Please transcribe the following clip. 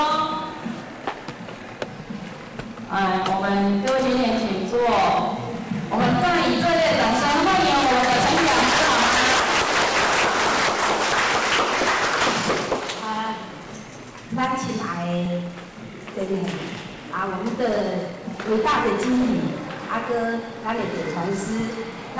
功。哎，我们各位学员请坐。我们再以热烈掌声欢迎我们的陈娘师好站搬起来这里，啊，我们的伟大的经理阿哥那里坐传师，